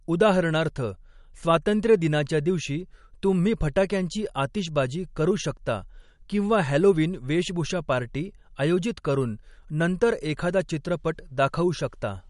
उदाहरणार्थ, स्वातंत्र्यदिनाच्या दिवशी तुम्ही फटाक्यांची आतिषबाजी करू शकता किंवा हॅलोवीन वेशभूषा पार्टी आयोजित करून नंतर एखादा चित्रपट दाखवू शकता.